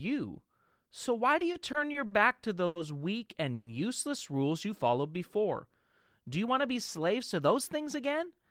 you. So why do you turn your back to those weak and useless rules you followed before? Do you want to be slaves to those things again?